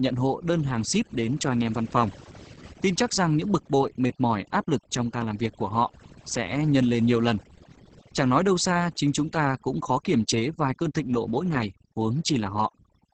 nhận hộ đơn hàng ship đến cho anh em văn phòng. Tin chắc rằng những bực bội, mệt mỏi, áp lực trong ca làm việc của họ sẽ nhân lên nhiều lần. Chẳng nói đâu xa, chính chúng ta cũng khó kiềm chế vài cơn thịnh nộ mỗi ngày, huống chi là họ.